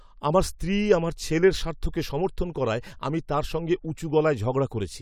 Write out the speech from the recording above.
আমার স্ত্রী আমাদের ছেলের স্বার্থকে সমর্থন করায় আমি তার সঙ্গে উঁচু গলায় ঝগড়া করেছি!